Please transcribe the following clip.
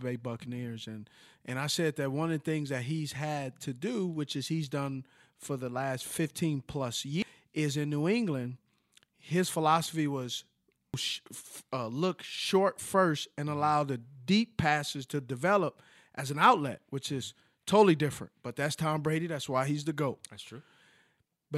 Bay Buccaneers and and I said that one of the things that he's had to do, which is he's done for the last fifteen plus years, is in New England. His philosophy was sh- uh, look short first and allow the deep passes to develop as an outlet, which is totally different. But that's Tom Brady. That's why he's the GOAT. That's true. But